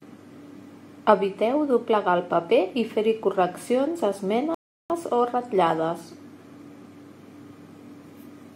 Eviteu doblegar el paper i fer-hi correccions, esmenes o ratllades.